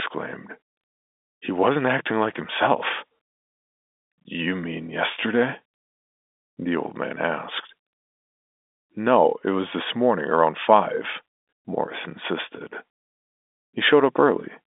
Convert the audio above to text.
exclaimed. He wasn't acting like himself. You mean yesterday? The old man asked. No, it was this morning around five, Morris insisted. He showed up early,